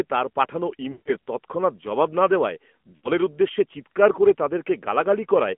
তার পাঠানো তৎক্ষণাৎ জবাব না দেওয়ায় দলের উদ্দেশ্যে চিৎকার করে তাদেরকে গালাগালি করায়